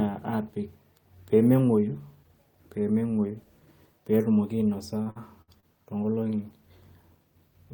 pemengueu petumoki ainasa